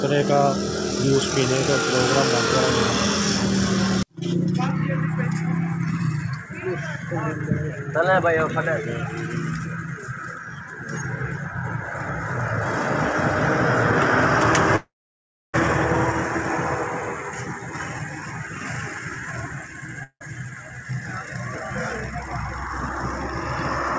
कोतरे का जूस पीने का प्रोग्राम बन रहा है भाई